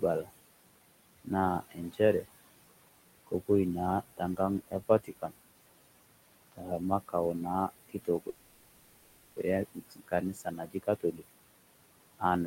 oibala, naa enchere, kewuo naa enkang e Vatican te makao naa kitok e kanisa naji catholic anukaa naa olkitok